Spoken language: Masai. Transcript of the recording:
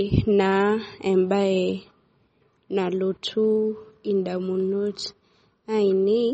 na embae nalotu ondamunot ainei